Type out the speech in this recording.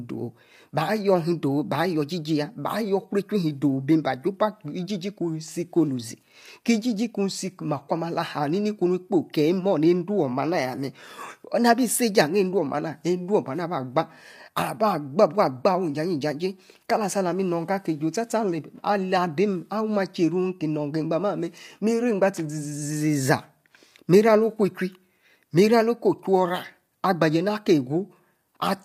doo. abayor him. doo. bacyor. jejie. yaa-ba-yor. kre-chu him. doo. bi ba. jupa. ijeji. kunu si. ko-lo-zi. ki jijie si ki ma kwa ma alah-ni-ni. kunu. kpoyi kie. endow manaya mer. nabi. si-esie. ah. ende-womana. womana-aba. baa. aba ba ibu baa. awu. ija ji-jay kala-asa lami. enogor aki. eju. sta-sta. alah ada mim. acheru nki nogor. ebs. ma-mer. mi ri-igba-tie-izi-zi-zaa. mi-ra oloku-ichwi mi-ra. aloku ochora. agba-je naka evu-atie.